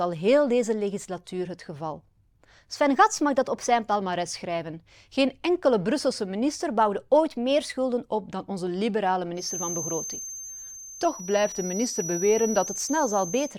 al heel deze legislatuur het geval. Sven Gats mag dat op zijn palmares schrijven. Geen enkele Brusselse minister bouwde ooit meer schulden op dan onze liberale minister van Begroting. Toch blijft de minister beweren dat het snel zal beteren.